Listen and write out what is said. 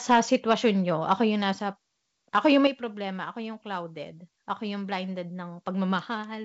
sitwasyon nyo, ako yung nasa ako yung may problema, ako yung clouded, ako yung blinded ng pagmamahal,